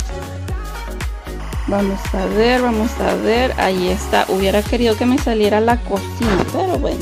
Vamos a ver, vamos a ver. Ahí está. Hubiera querido que me saliera la cocina, pero bueno